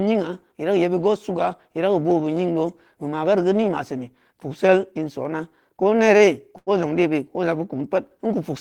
nying’a ida keu yebbeud goh suga ida ka bobe nyingdo i maga n geu ni masini fugsel in sona ko nere ko jong de bi in keu fugsel